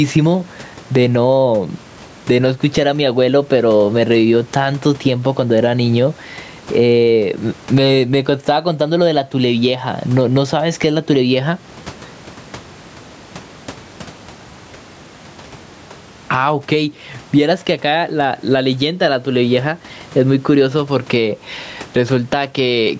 muchísimo de no de no escuchar a mi abuelo, pero me revivió tanto tiempo cuando era niño. Eh, m- me, me co- estaba contando lo de la Tulevieja. ¿No, no sabes qué es la Tulevieja? Ah, ok. Vieras que acá la, la leyenda de la Tulevieja es muy curioso porque resulta que,